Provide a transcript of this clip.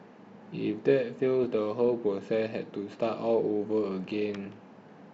if that failed the whole process had to start all over again